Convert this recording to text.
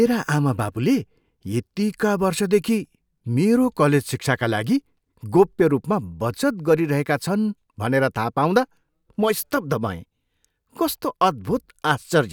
मेरा आमाबाबुले यतिका वर्षदेखि मेरो कलेज शिक्षाका लागि गोप्य रूपमा बचत गरिरहेका छन् भनेर थाहा पाउँदा म स्तब्ध भएँ। कस्तो अद्भुत आश्चर्य!